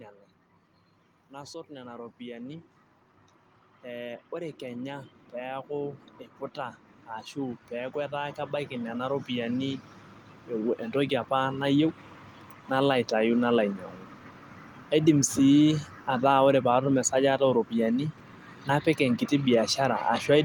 nena, nasot nena ropiyiani ore kenya peeku, eiputa aashu etaa kebaiki nena ropiyiani entoki apa nayieu, nalo aitayu nalo ainyiang'u kaidim sii ajo ore pee atum esajata oo ropiyiani napik enkiti biashara ashu kaidim